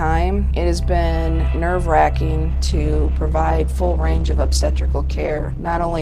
time, it has been nerve wracking to provide full range of obstetrical care, not only